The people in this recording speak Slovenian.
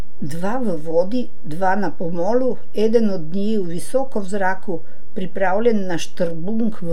Dva v vodi, dva na pomolu, eden od njiju visoko v zraku, pripravljen na štrbunk